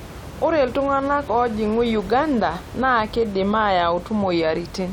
Ore iltung'gana oojing'gu Uganda naa keidim aayu moyiaritin.